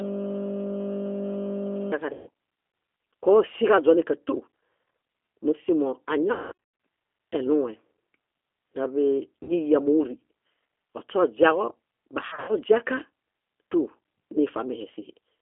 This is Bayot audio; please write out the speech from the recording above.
oseḃukaġarimo. Kósiġaźonẽkatú. Músimo añaw eɭũuem, náḃe ñiyya móuri: óśoźiaġo, bahale oźiaka, tú nifamihe síhi.